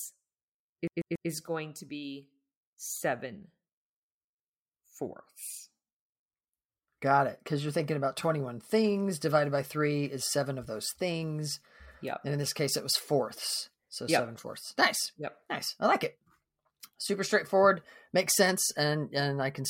is going to be 7 fourths. Got it. Because you're thinking about 21 things divided by 3 is 7 of those things. Yeah. And in this case, it was fourths. So yep. seven fourths. Nice. Yep. Nice. I like it. Super straightforward, makes sense, and and I can